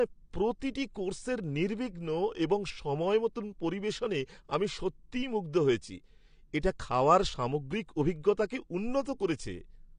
প্রতিটি কোর্সের নির্বিঘ্ন এবং সময় মতো পরিবেশনে আমি সত্যিই মুগ্ধ হয়েছি; এটা খাওয়ার সামগ্রিক অভিজ্ঞতাকে উন্নত করেছে।